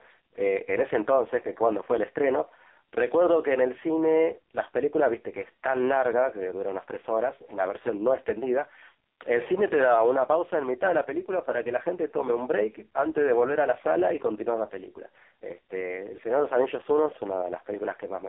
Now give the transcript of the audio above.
eh, en ese entonces, que cuando fue el estreno. Recuerdo que en el cine las películas, viste, que es tan larga, que dura unas tres horas, la versión no extendida. El cine te da una pausa en mitad de la película para que la gente tome un break antes de volver a la sala y continuar la película. Este, El Señor de los Anillos 1 es una de las películas que más me